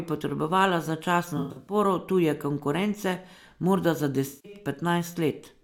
potrebovala začasno zaporo tuje konkurence, morda za deset, petnajst let.